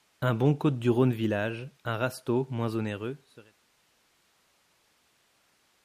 Un bon côtes-du-rhône villages, un rasteau, moin sonéreux, seraient d'aimables compagnons.